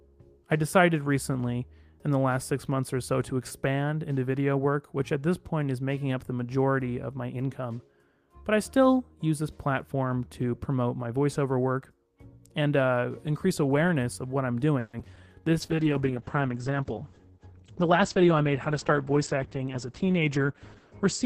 I decided recently, in the last six months or so, to expand into video work, which at this point is making up the majority of my income but I still use this platform to promote my voiceover work and uh, increase awareness of what I'm doing, this video being a prime example. The last video I made, How to Start Voice Acting as a Teenager, received